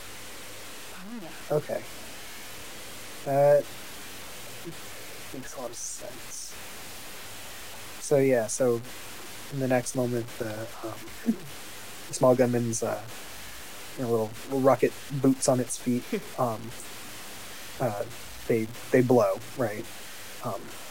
Banya. Okay. That makes a lot of sense. So yeah, so in the next moment, the, um, the small gunman's uh, you know, little, rocket boots on its feet. um, uh, they they blow right, um,